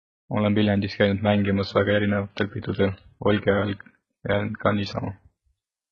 Olen Viljandis käinud mängimas väga erinevatel pidudel - folgi ajal ja ka niisama.